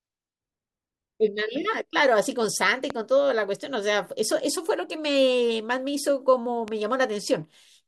En realidad, claro, así con sangre y con toda la cuestión, o sea, eso, eso fue lo que me, más me hizo como me llamó la atención.